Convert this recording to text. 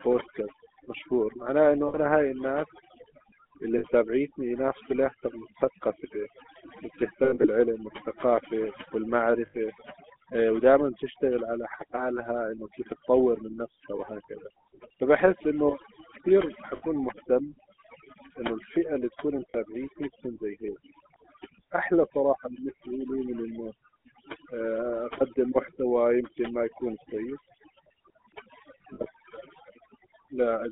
بودكاست مشهور معناه انه انا هاي الناس اللي متابعيتني ناس كلها مثقفة وبتهتم بالعلم والثقافة والمعرفة آه، ودائما بتشتغل على حالها انه كيف تطور من نفسها وهكذا فبحس انه كثير حكون مهتم انه الفئة اللي تكون متابعيتني تكون زي هيك احلى صراحة بالنسبة لي من انه آه، اقدم محتوى يمكن ما يكون كويس بس لا